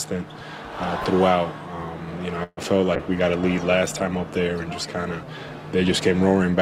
uh, throughout. Um, you know, I felt like we got a lead last time up there and just kind of they just came roaring